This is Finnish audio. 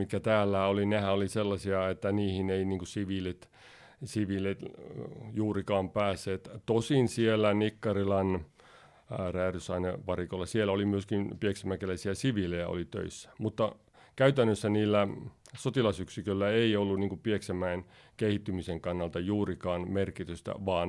mikä täällä oli, nehän oli sellaisia, että niihin ei niin siviilit, siviilit juurikaan päässeet. Tosin siellä Nikkarilan räjähdysaine Siellä oli myöskin pieksimäkeläisiä siviilejä oli töissä, mutta käytännössä niillä sotilasyksiköllä ei ollut niin Pieksämäen kehittymisen kannalta juurikaan merkitystä, vaan